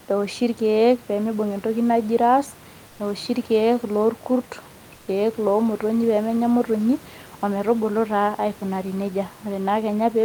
eoshi irkiek pemibung entoki naji ras ,eoshi irkiek loorkurt ,irkiek lomotonyi pemenya imotonyi ometubulu naa aikunari nejia. Ore naa